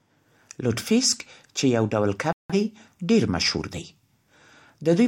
«لوټفیسک» چې یو ډول کب دی، ډېر مشهور دی. د دوی